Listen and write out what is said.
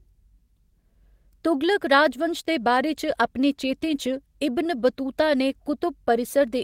तुगलक राजवंश दे बारे च अपने चेतें च, इब्न बतूता ने कुतुब परिसर दे